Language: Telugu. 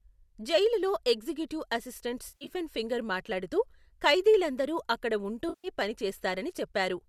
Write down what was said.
జైలులో ఎగ్జిక్యూటివ్ అసిస్టెంట్ స్టీఫెన్ ఫింగర్ మాట్లాడుతూ ఖైదీలందరూ అక్కడ ఉంటూనే పని చేస్తారని చెప్పారు.